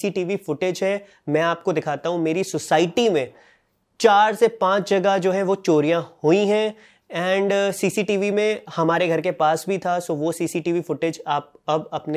CCTV footage है मैं आपको दिखाता हूँ मेरी सोसाइटी में चार से पांच जगह जो है वो चोरियाँ हुई हैं एंड सीसीटीवी uh, में हमारे घर के पास भी था सो वो सीसीटीवी फुटेज आप अब अपने